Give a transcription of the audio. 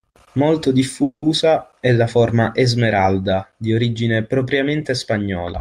Molto diffusa è la forma "Esmeralda", di origine propriamente spagnola.